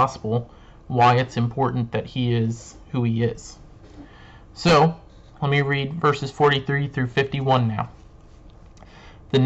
gospel why it's important that he is who he is. So, let me read verses 43 through 51 now. The